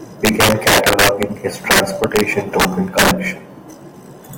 began cataloging his transportation token collection.